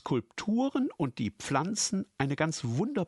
Skulpturen und die Pflanzen eine ganz wunderbare